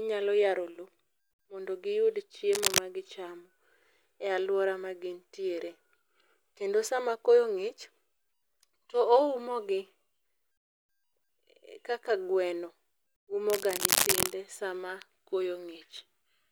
ginyalo yaro loo mondo giyud chiemo ma gichamo e aluora ma gintiere. Kendo sama koyo ng'ich oumo gi kaka gweno umo ga nyithinde sama koyo ng'ich.